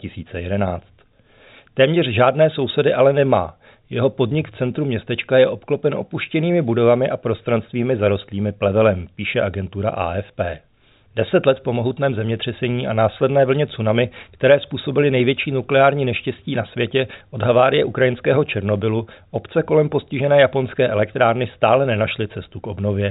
2011. Téměř žádné sousedy ale nemá. Jeho podnik v centru městečka je obklopen opuštěnými budovami a prostranstvími zarostlými plevelem, píše agentura AFP. Deset let po mohutném zemětřesení a následné vlně tsunami, které způsobily největší nukleární neštěstí na světě od havárie ukrajinského Černobylu, obce kolem postižené japonské elektrárny stále nenašly cestu k obnově.